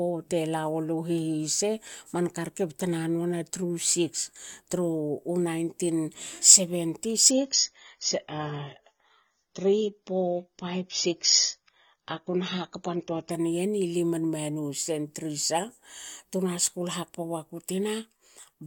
four tela wolu hihiyese. manka rke btna noana tru six. Tru u nineteen seventy six, three. four. five. six. Aku na hakpan toa tani yen i limanmanu st thresa tuna skul hakpa waku tina